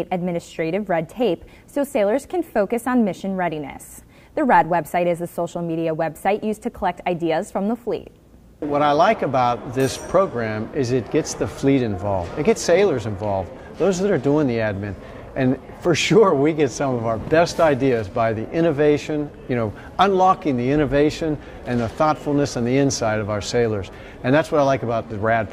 administrative red tape so sailors can focus on mission readiness. The RAD website is a social media website used to collect ideas from the fleet. What I like about this program is it gets the fleet involved. It gets sailors involved, those that are doing the admin. And for sure, we get some of our best ideas by the innovation, you know, unlocking the innovation and the thoughtfulness on the inside of our sailors. And that's what I like about the RAD